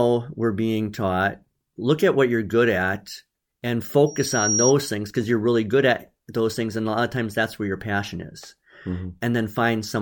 we're being taught, look at what you're good at and focus on those things because you're really good at those things. And a lot of times that's where your passion is. Mm-hmm. And then find someone